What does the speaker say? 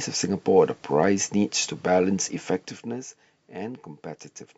of Singapore all the price needs to balance effectiveness and competitiveness